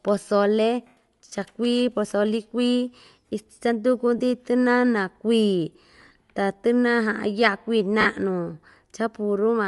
pozole cha kuii pozoli kuii ichanduku‑ndi tɨnana kuii ta tɨna ya'a kuii na'nu cha puru van